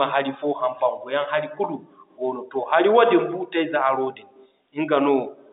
hari fo haŋ Bangu yaŋ hari kulu goono. To Hari wadin buutay ze haro din nga no